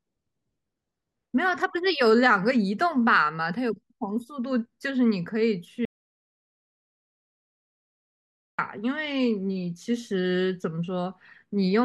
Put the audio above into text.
没有，它不是有两个移动靶吗？它有不同速度，就是你可以去打，因为你其实怎么说，你用